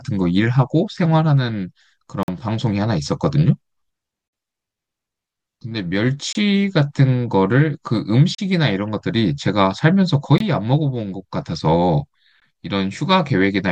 같은 거 일하고 생활하는 그런 방송이 하나 있었거든요. 근데 멸치 같은 거를 그 음식이나 이런 것들이 제가 살면서 거의 안 먹어본 것 같아서 이런 휴가 계획이나